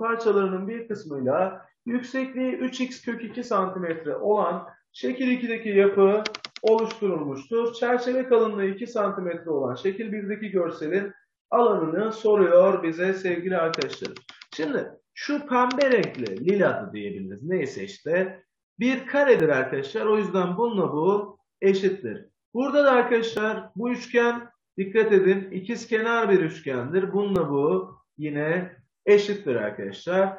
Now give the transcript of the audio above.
parçalarının bir kısmıyla yüksekliği 3x kök 2 santimetre olan şekil 2'deki yapı oluşturulmuştur. Çerçeve kalınlığı 2 santimetre olan şekil 1'deki görselin alanını soruyor bize sevgili arkadaşlar. Şimdi şu pembe renkli lila da diyebiliriz neyse işte bir karedir arkadaşlar. O yüzden bununla bu eşittir. Burada da arkadaşlar bu üçgen dikkat edin ikiz kenar bir üçgendir. Bununla bu yine eşittir arkadaşlar.